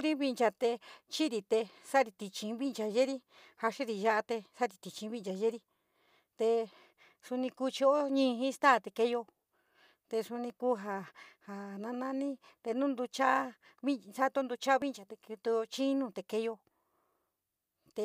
vincha te chi´iriti te sa´arí tichii yerí, jaxiri ya´a te sabri tíchii vincha te yeeri te suni ku chu´jo ñii ji staa te keo te suni kuu ja, janani te nu ntucha, satuo ntucha vincha kitio chii nu te keeyo te